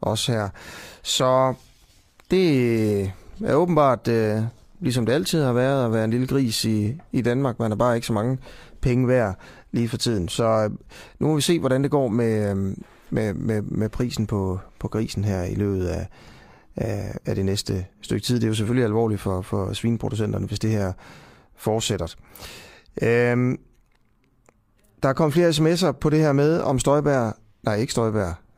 også her. Så det er åbenbart, øh, ligesom det altid har været, at være en lille gris i, i Danmark. Man er bare ikke så mange penge værd lige for tiden. Så øh, nu må vi se, hvordan det går med, øh, med, med, med prisen på, på grisen her i løbet af, af, af det næste stykke tid. Det er jo selvfølgelig alvorligt for, for svineproducenterne, hvis det her fortsætter. Øhm, der er kommet flere sms'er på det her med, om Støjbær, nej ikke Støjbær,